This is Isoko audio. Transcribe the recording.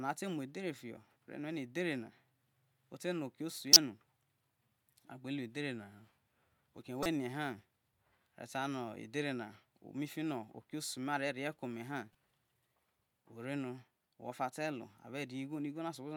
o̱ te ma edhere fiho are rue no̱ edhere ote no ok osu ye no agbe lu edhere na ha, jo wu rie he a je̱ ta no̱ fiki no oke osu me aro re ye ko me ha ore no owo ta te lo are re ho igbo na, igho no as upposebi